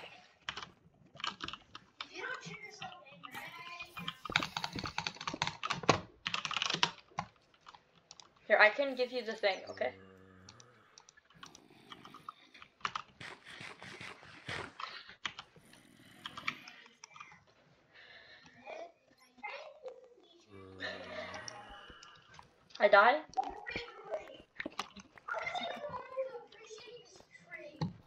Here, I can give you the thing, okay? Mm. I die.